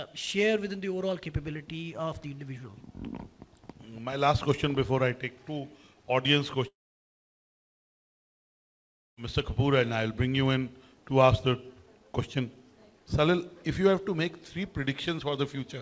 share within the overall capability of the individual. My last question before I take two audience questions, Mr. Kappoor and I'll bring you in to ask the question. Salil, if you have to make three predictions for the future,